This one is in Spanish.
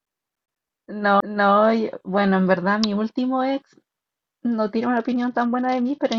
No, yo- bueno, en verdad mi último ex no tiene una opinión tan buena de mí, pero